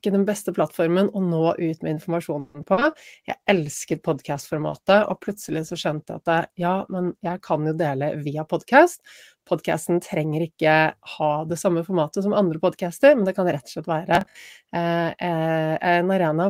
ikke den beste plattformen å nå ut med informasjonen på. Jeg elsket podkastformatet, og plutselig så skjønte jeg at ja, men jeg kan jo dele via podkast, podkasten trenger ikke ha det samme formatet som andre podcaster, men det kan rett og slett være eh, eh, en arena